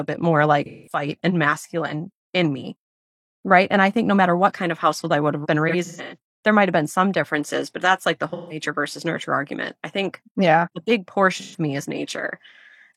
bit more like fight and masculine in me. Right. And I think no matter what kind of household I would have been raised in, there might have been some differences, but that's like the whole nature versus nurture argument. I think yeah, a big portion me is nature.